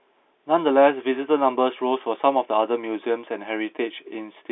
nonetheless visitor numbers rose for some of the other museums and heritage